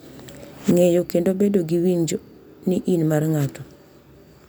Ng’eyo, kendo bedo gi winjo ni in mar ng’ato.